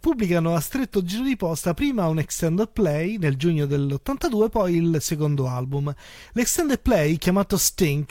pubblicano a stretto giro di posta prima un extended play nel giugno dell'82, poi il secondo album. L'extended play, chiamato Stink,